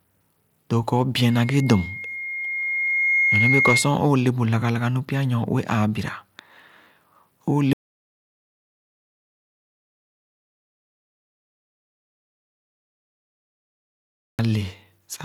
doo kor ō bien na ghe dum, nyorne bee kor sor ōōlebu lagāh lagāh nu pya nyor-ue āā bira, ōōlēbu sable